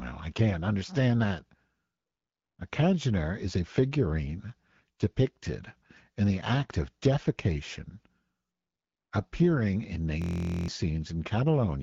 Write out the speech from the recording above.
know. I can't understand that. A cajuner is a figurine depicted in the act of defecation, appearing in nativity scenes in Catalonia